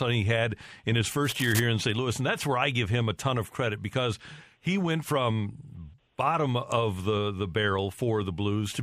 Sonny had in his first year here in St. Louis. And that's where I give him a ton of credit because he went from bottom of the, the barrel for the Blues to